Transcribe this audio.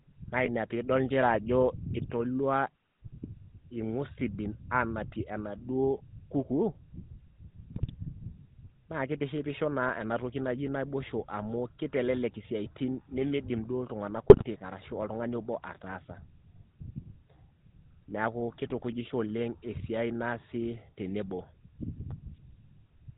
na ina pidol njere ajo itolua ing'usidin anapie enaduo kukuu, na kitishipisho naa enatoki naji naboisho amu kitelelek isiaitin nimidim duo iltung'anak kutik ashu oltung'ani obo ataasa. Neeku kitukujisho oleng esiai naasi tenebo.